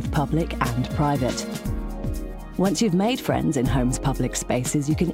public and private. Once you've made friends in home's public spaces, you can